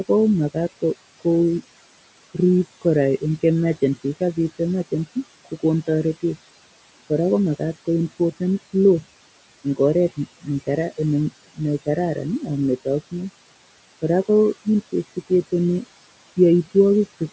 toretet yekapiit nyasuut ak koenfrcen law eng oret ne